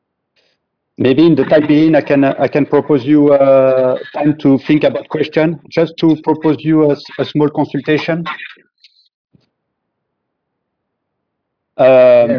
Maybe in the time being, I can I can propose you uh, time to think about question. Just to propose you a, a small consultation. Um,